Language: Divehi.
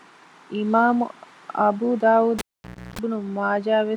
އިމާމު އަބޫދާއޫދާއި އިބްނު މާޖާވެސް